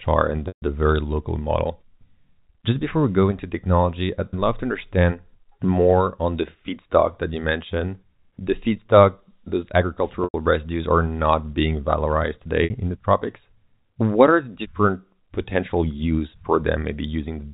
biochar and the very local model. Just before we go into technology, I'd love to understand more on the feedstock that you mentioned. The feedstock, those agricultural residues, are not being valorized today in the tropics. What are the different potential use for them, maybe using the